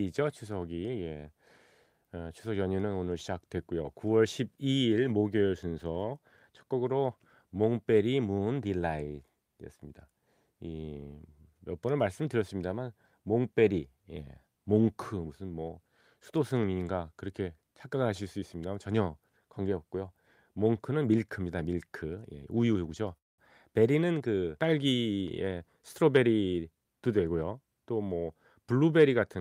추석이 예. 어, 추석 연휴는 오늘 시작됐고요. 9월 12일 목요일 순서 첫 곡으로 몽베리 문 딜라이였습니다. 이 몇 번을 말씀드렸습니다만 몽베리 예. 몽크 무슨 뭐 수도승인가 그렇게 착각하실 수 있습니다. 전혀 관계 없고요. 몽크는 밀크입니다. 밀크. 예, 우유죠. 베리는 그 딸기의 스트로베리 도 되고요. 또 뭐 블루베리 같은